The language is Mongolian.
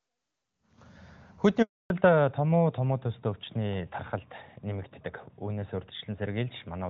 Хүдний улиралд томуу томуу төс төвчний тархалт нэмэгддэг. Үүнээс урьдчилан сэргийлж манай